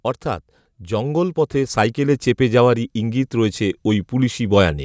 অর্থাৎ জঙ্গলপথে সাইকেলে চেপে যাওয়ারই ঈঙ্গিত রয়েছে ওই পুলিশি বয়ানে